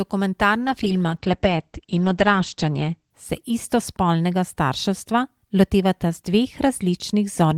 Dokumentarna filma Klepet in Odraščanje se istospolnega starševstva lotevata z dveh različnih